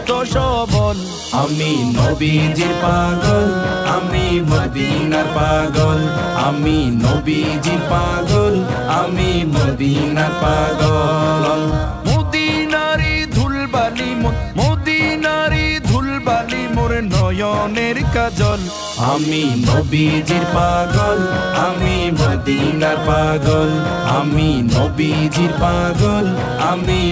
সবল আমি নবীজির পাগল আমি মদিনার পাগল আমি নবীজির পাগল আমি মদিনার পাগল বালি মোর নয়নের কাজল আমি নবীজির পাগল আমি মদিনার পাগল আমি নবীজির পাগল আমি